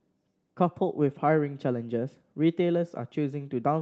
coupled with hiring challenges retailers are choosing to